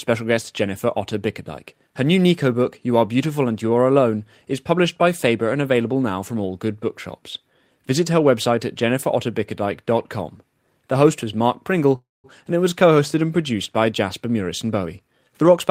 special guest Jennifer Otter Bickerdike. Her new Nico book, You Are Beautiful and You Are Alone, is published by Faber and available now from all good bookshops. Visit her website at jenniferotterbickerdike.com. The host was Mark Pringle, and it was co hosted and produced by Jasper Murison Bowie. The Rock's